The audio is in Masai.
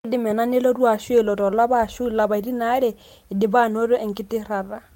Kindim ena nelotu ashu elo tolapa ashu ilapatin are indipa anoto engitirata.